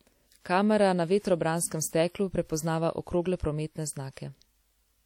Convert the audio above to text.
Kamera na vetrobranskem steklu prepoznava okrogle prometne znake.